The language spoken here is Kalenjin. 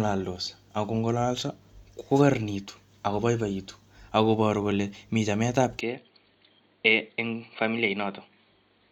kongalaldos, akongololso, ko kararanitu, ako boiboitu. Akoboru kole miy chametapkey eng familia inotok.